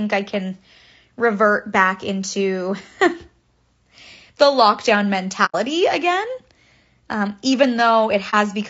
think I can revert back into the lockdown mentality again. Um, even though it has become